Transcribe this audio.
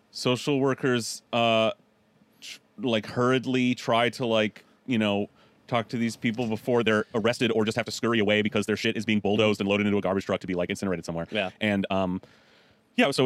social workers uh, tr- like hurriedly try to like you know talk to these people before they're arrested or just have to scurry away because their shit is being mm-hmm. bulldozed mm-hmm. and loaded into a garbage truck to be like incinerated somewhere. Yeah. And um yeah, so it